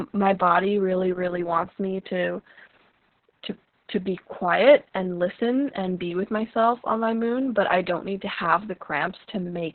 my body really, really wants me to to be quiet and listen and be with myself on my moon, but I don't need to have the cramps to make